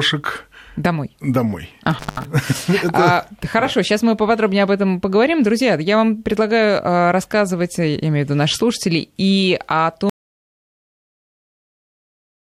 кошек Домой. Домой. Это... А, хорошо, сейчас мы поподробнее об этом поговорим. Друзья, я вам предлагаю а, рассказывать, я имею в виду наши слушатели, и о том,